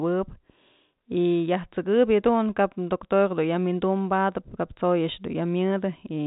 chyoyëwëp y yaj t´sëbyë jedun kao doctor du'u ya'a windum badëp kap t'soy a'ax dun ya'a myëdë y